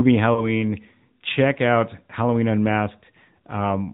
movie Halloween, check out Halloween Unmasked um,